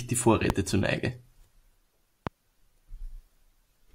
die Vorräte zur Neige.